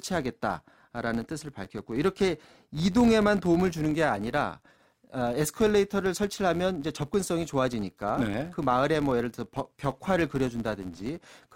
설치하겠다. 라는 뜻을 밝혔고 이렇게 이동에만 도움을 주는 게 아니라 아, 에스컬레이터를 설치를 하면 이제 접근성이 좋아지니까 네. 그 마을에 뭐 예를 들어 벽화를 그려준다든지